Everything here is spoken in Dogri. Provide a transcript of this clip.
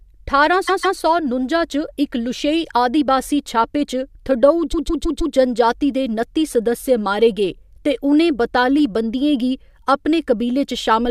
ठारां सौ नुंजा च, इक लुशेई आदिबासी छापे च थडोऊ जनजाति दे नत्ती सदस्य मारे गे ते उ'नें बताली बंदियें गी अपने कबीले च शामल